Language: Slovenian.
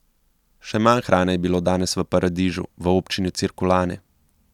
Še manj hrane je bilo danes v Paradižu v občini Cirkulane.